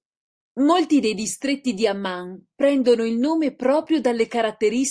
Molti dei distretti di Amman prendono il nome proprio dalle caratteristiche